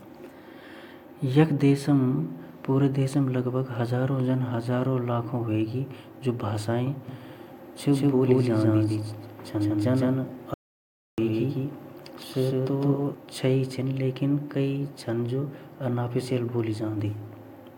संसार मा ता भोत छिन भाषा लगभग हज़ार से ज़्यदा वेला पर जब हमा भारत मा ही 28 से ज़्यादा भाषा छिन अर मैन-मैन हिंदी ची संस्कृत ची इंग्लिश छिन अर उर्दू छिन चीनी ची यु सब भाषा मैन-मैन मा ए जांदी।